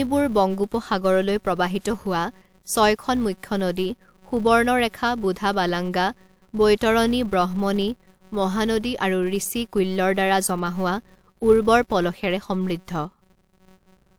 বংগোপসাগৰলৈ প্ৰবাহিত হোৱা ছয়খন মুখ্য নদী সুবৰ্ণৰেখা বুধাবালাঙ্গা বৈতৰণী ব্ৰহ্মণী মহানদী আৰু ঋষিকুল্যৰ দ্বাৰা জমা হোৱা উৰ্বৰ পলসেৰে সমৃদ্ধ।